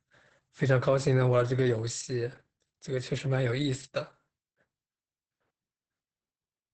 非常高兴能玩这个游戏，这个确实蛮有意思的。